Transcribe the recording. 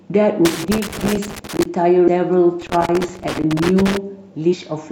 that would give these retirees several tries at a new leash of